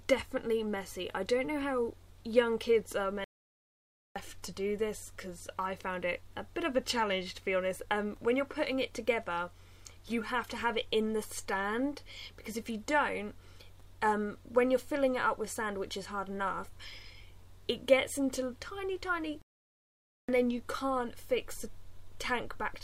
definitely messy. I don't know how young kids are meant left to do this because I found it a bit of a challenge to be honest. Um, when you're putting it together, you have to have it in the stand because if you don't, um, when you're filling it up with sand, which is hard enough, it gets into tiny, tiny and then you can't fix the tank back